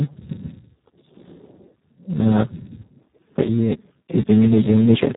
naa payie ipimi neyelouni neishore